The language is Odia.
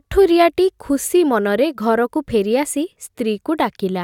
କାଠୁରିଆଟି ଖୁସିମନରେ ଘରକୁ ଫେରି ଆସି, ସ୍ତ୍ରୀକୁ ଡାକିଲା ।